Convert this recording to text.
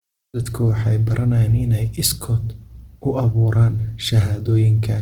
Dadku waxay baranayaan inay iskood u abuuraan shahaadooyinkan